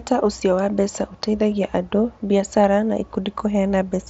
ũcio wa mbeca ũteithagia andũ, biacara, na ikundi kũheana mbeca